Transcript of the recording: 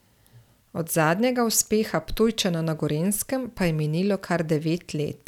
Od zadnjega uspeha Ptujčana na Gorenjskem pa je minilo kar devet let.